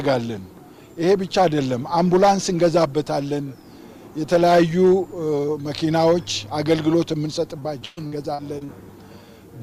እናረጋለን። ይሄ ብቻ አይደለም፣ አምቡላንስ እንገዛበታለን። የተለያዩ መኪናዎች አገልግሎት የምንሰጥባቸው እንገዛለን።